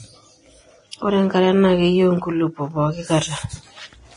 ore enkare naa keyiu inkulopok pooki kata